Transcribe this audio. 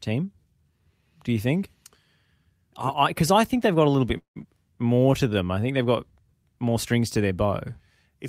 team? Do you think? Because I, I, I think they've got a little bit more to them. I think they've got more strings to their bow.